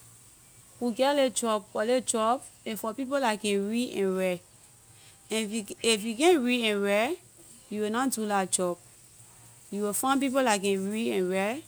we get ley job but ley job a for people la can read and write and if you- if you can’t read and write you will na do la job you will find people la can read and write